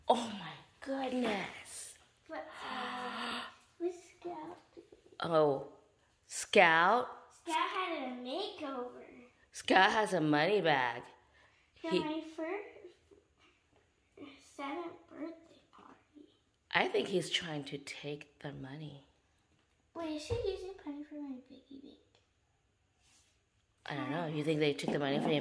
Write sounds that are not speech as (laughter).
Oh my goodness. What's uh, (gasps) Scout? Oh, Scout Scott had a makeover. Scott has a money bag. For he, my first seventh birthday party. I think he's trying to take the money. Wait, is she using money for my piggy bank? I don't know. You think they took the money from your